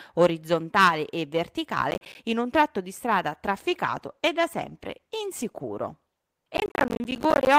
orizzontale e verticale in un tratto di strada trafficato e da sempre insicuro. Entrano in vigore